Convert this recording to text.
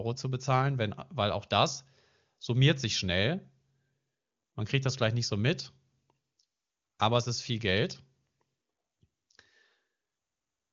zu bezahlen, wenn, weil auch das summiert sich schnell. Man kriegt das vielleicht nicht so mit, aber es ist viel Geld